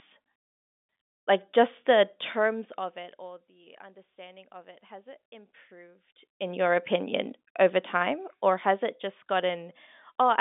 like just the terms of it or the understanding of it has it improved in your opinion over time or has it just gotten oh